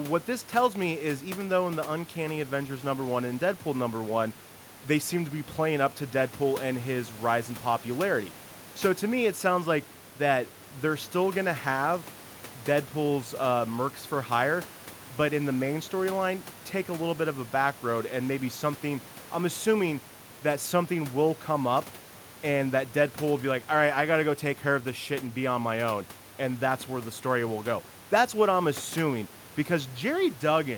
what this tells me is even though in the Uncanny Avengers number one and Deadpool number one, they seem to be playing up to Deadpool and his rise in popularity. So to me, it sounds like that they're still going to have Deadpool's uh, Mercs for Hire, but in the main storyline, take a little bit of a back road and maybe something. I'm assuming that something will come up and that Deadpool will be like, all right, I got to go take care of this shit and be on my own. And that's where the story will go. That's what I'm assuming because Gerry Duggan,